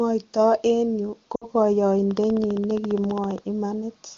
yemwotoo en yuu ko koyoindenyin negimwoi imaniit.